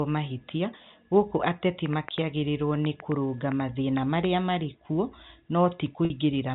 mahĩtia, gũkũ ateti makĩagĩrĩirũo nĩ kũrũnga mathĩna marĩa marĩ kuo, no ti kũingĩrĩra